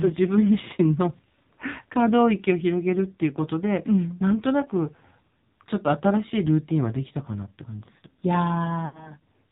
と自分自身の 可動域を広げるっていうことで、うん、なんとなくちょっと新しいルーティンはできたかなって感じする。いや